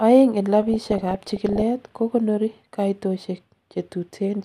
oeng en labisiek ab chikilet kokonori kaitosiek chetuten